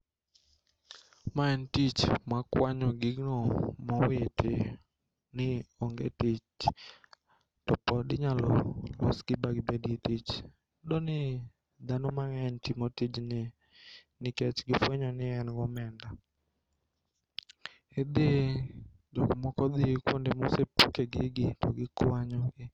M en tich mar kwanyo gigo mowiti ni onge tich to pod inyalo losgi ba gibedgi tich. Iyudoni dhano mang'eny timo tijni nikech gifwenyoni en gi omenda. Idhi, jokmoko dhi kuonde mosepuke gigi to gikwanyogi